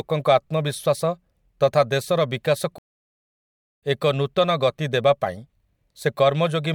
ଲୋକଙ୍କ ଆତ୍ମବିଶ୍ୱାସ ତଥା ଦେଶର ବିକାଶକୁ ଏକ ନୂତନ ଗତି ଦେବା ପାଇଁ ସେ କର୍ମଯୋଗୀମାନଙ୍କ